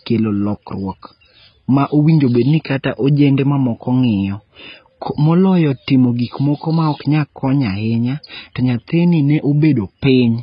osekelo lokruok ma owinjo bed ni kata ojende mamoko ng'iyo. Moloyo timo gik moko maok nyal konyo ahinya. To nyathini ne obedo piny